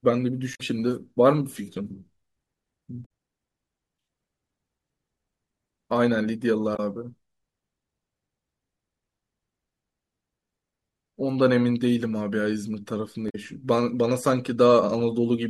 Ben de bir düşündüm şimdi. Var mı bir fikrin? Aynen Lidyalılardı abi. Ondan emin değilim abi ya İzmir tarafında yaşıyor. Ban- Bana, sanki daha Anadolu gibi